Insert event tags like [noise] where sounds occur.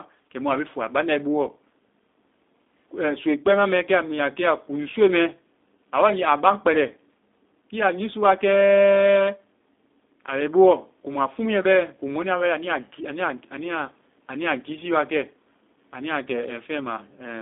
kɛmu a be fua baŋda i boɔ. Soii kpɛma mɛ kɛ mu ya ke ya [unintelligible] soii mɛ. A wae nge a baŋ kpɛlɛ. I ya yusu wakɛɛɛɛ, a bɛ i boɔ. Komu a fumuɛ bɛ. Komu mɔnu a fɛe, any ya giizi wa kɛ. Anu ya kɛ feŋ ma.